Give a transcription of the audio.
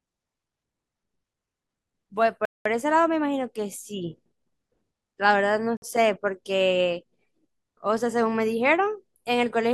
Bueno, por ese lado me imagino que sí. La verdad no sé, porque O sea, según me dijeron, en el colegio